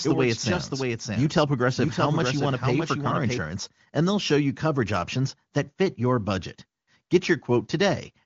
It works just the way it sounds. You tell Progressive how much you want to pay for car insurance, and they'll show you coverage options that fit your budget. Get your quote today